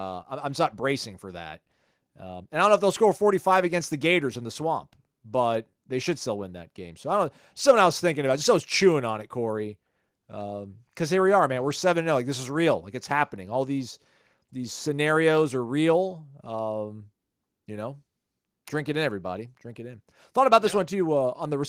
Uh, I'm not bracing for that. Um, and I don't know if they'll score 45 against the Gators in the swamp, but they should still win that game. So I don't. Someone else thinking about. Just I was chewing on it, Corey, because um, here we are, man. We're seven zero. Oh. Like this is real. Like it's happening. All these these scenarios are real. Um, you know, drink it in, everybody. Drink it in. Thought about this yeah. one too uh, on the